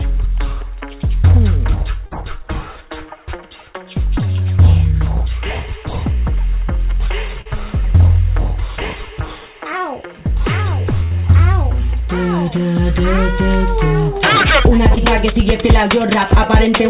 Una tipa que sigue fiel yo rap Aparente un